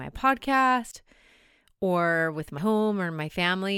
my podcast or with my home or my family,